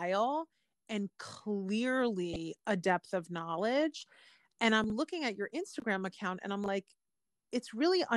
style and clearly a depth of knowledge. And I'm looking at your Instagram account and I'm like, it's really